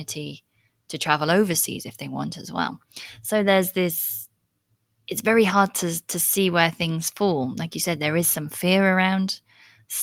opportunity to travel overseas if they want as well. So there's this it's very hard to to see where things fall. Like you said, there is some fear around